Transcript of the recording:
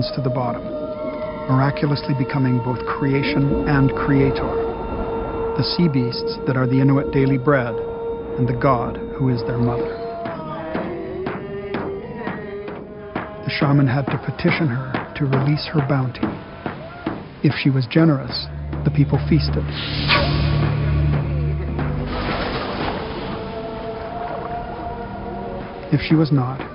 to the bottom, miraculously becoming both creation and creator, the sea beasts that are the Inuit daily bread, and the god who is their mother. The shaman had to petition her to release her bounty. If she was generous, the people feasted. If she was not,